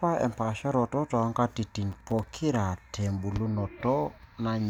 empaasharoto too nkatitin pookira tebulunoto